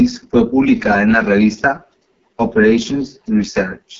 fue publicada en la revista "Operations Research".